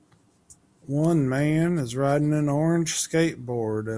One man is riding an orange skateboard at